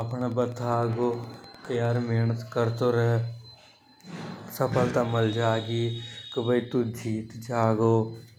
बता गौ। के यार मेहनत करतो र सफलता मल जा ही के भई तू जीत जागो